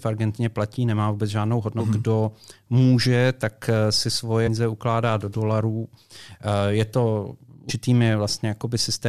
v Argentině platí, nemá vůbec žádnou hodnotu. Hmm. Kdo může, tak eh, si svoje peníze ukládá do dolarů. Je to určitými vlastně jakoby